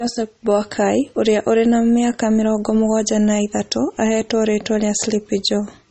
Joseph Boakai, ũrĩa ũrĩ na mĩaka mĩrongo mũgwanja na ithatũ: Aheetwo rĩĩtwa rĩa "Sleepy Joe".